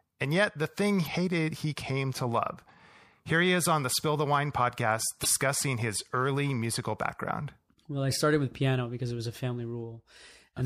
And yet, the thing hated, he came to love. Here he is on the Spill the Wine podcast discussing his early musical background. Well, I started with piano because it was a family rule. And a